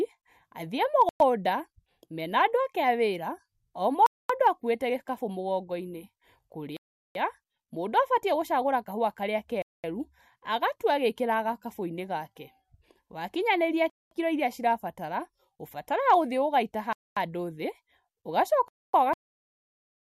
athiĩ mũgũnda mena andũ ake a wĩra o mũndũ akuĩte gĩkabu mũgongo-inĩ, kũrĩa mũndũ abatiĩ gũcagũra kahũa karĩa keru agatua agĩkĩraga gakabũ-inĩ gake. Wakinyanĩria kiro iria irabatara ũthiyaga ũgagaita handũ thĩ ũgacoka